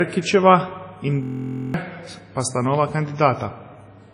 Jerkičeva in pa sta nova kandidata.